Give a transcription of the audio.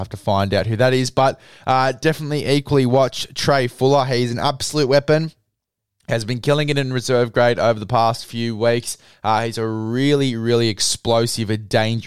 have to find out who that is. But uh, definitely equally watch Trai Fuller. He's an absolute weapon has been killing it in reserve grade over the past few weeks. Uh, he's a really, really explosive a dangerous